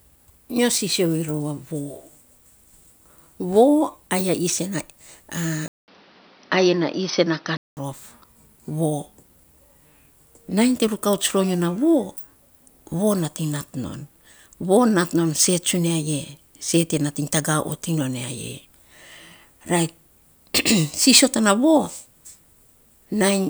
Nyo sisio mi rou a voo, voo ai a isen a ka na rof. Nainy te rukouts ro nyo na voo, voo nating nat non. Voo nat non sei tsunia e sei te nating taga ot iny non ya e rait sisio tana voo nainy